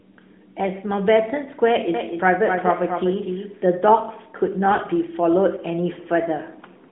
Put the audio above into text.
as Mountbatten Square is private property the dogs could not be followed any further